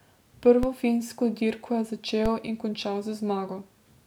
Prvo finsko dirko je začel in končal z zmago.